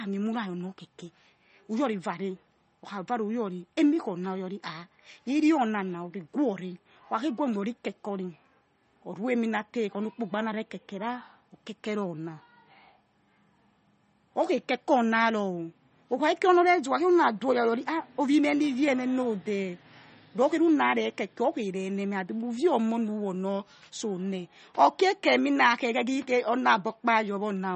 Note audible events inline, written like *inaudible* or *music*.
Ami emurayor keke who yori vars or kha vare who yori emi kho oná ha iriona naw guore okha khe guore yori kekerori oruie eminate onu ukpugba nare kekera o keke ru na *noise* okhei keke oná ru o ukhwke kiri onor re zeb ukhw uruna du oya to who yori ha ovie neh ni via enenode *noise* rikhe runa rekeke okhe re neme uvie omo nu your not so neh or khei khe emi na khe egegi ge oná bor kpa yowo na